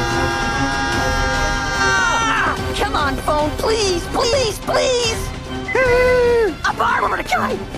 Come on, phone, please, please, please! a bar, Mordecai!